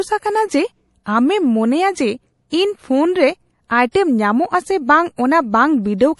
ᱟᱠᱟᱱᱟ ᱡᱮ ᱟᱢᱮᱢ ᱢᱚᱱᱮᱭᱟ ᱡᱮ ᱤᱧ ᱯᱷᱳᱱ ᱨᱮ ᱟᱭᱴᱮᱢ ᱧᱟᱢᱚᱜᱼᱟ ᱥᱮ ᱵᱟᱝ ᱚᱱᱟ ᱵᱟᱝ ᱵᱤᱰᱟᱹᱣ